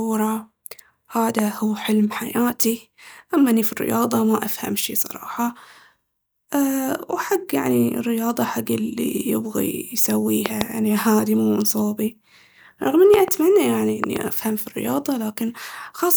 مشهورة، هذا هو حلم حياتي. أما أني في الرياضة ما أفهم شي صراحة. أ- وحق يعني الرياضة حق اللي يبغي يسويها يعني هذي مو من صوبي. رغم إني أتمنى يعني إني أفهم في الرياضة لكن خاصةً